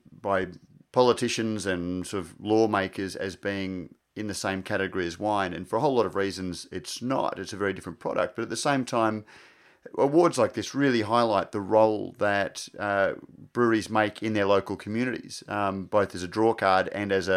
by politicians and sort of lawmakers as being in the same category as wine. And for a whole lot of reasons, it's not. It's a very different product. But at the same time, awards like this really highlight the role that uh, breweries make in their local communities, um, both as a draw card and as